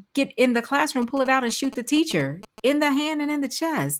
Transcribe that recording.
get in the classroom, pull it out, and shoot the teacher in the hand and in the chest.